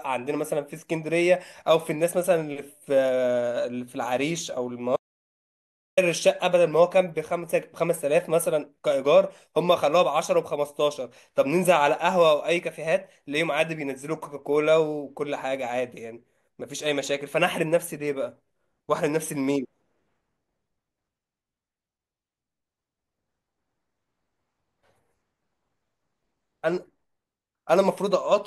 عندنا مثلا في اسكندرية او في الناس مثلا اللي في آه، اللي في العريش او المناطق سعر الشقة بدل ما هو كان بخمسة بخمس آلاف مثلا كإيجار هم خلوها ب 10 وب 15 طب ننزل على قهوة او اي كافيهات تلاقيهم عادي بينزلوا كوكا كولا وكل حاجه عادي يعني مفيش اي مشاكل فانا احرم نفسي ليه بقى واحرم نفسي لمين انا انا المفروض